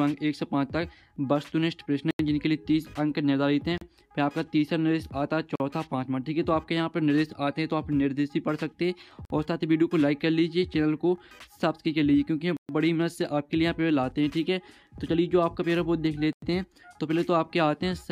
क्रमांक एक से पाँच तक वस्तुनिष्ठ प्रश्न जिनके लिए तीस अंक निर्धारित हैं फिर आपका तीसरा निर्देश आता है चौथा पाँचवा ठीक है तो आपके यहाँ पर निर्देश आते हैं तो आप निर्देश ही पढ़ सकते हैं और साथ ही वीडियो को लाइक कर लीजिए चैनल को सब्सक्राइब कर लीजिए क्योंकि बड़ी मेहनत से आपके लिए यहाँ पे लाते हैं ठीक है तो चलिए जो आपका पेयर है वो देख लेते हैं तो पहले तो आपके आते हैं सही